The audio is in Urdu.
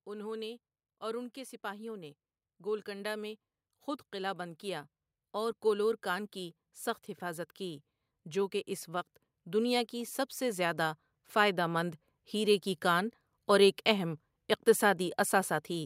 انہوں نے اور ان کے سپاہیوں نے گولکنڈہ میں خود قلہ بند کیا اور کولور کان کی سخت حفاظت کی، جو کہ اس وقت دنیا کی سب سے زیادہ فائدہ مند ہیرے کی کان اور ایک اہم اقتصادی اثاثہ تھی۔